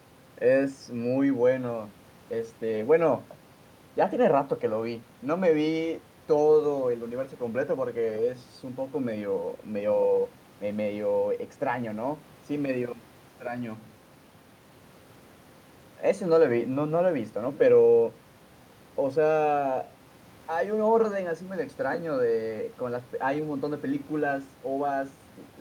Es muy bueno. Este, bueno. Ya tiene rato que lo vi. No me vi todo el universo completo porque es un poco medio, medio, me- medio extraño, ¿no? Sí, medio extraño. Ese no lo vi, no, no lo he visto, ¿no? Pero, o sea, hay un orden así medio extraño de, con las, hay un montón de películas, ovas,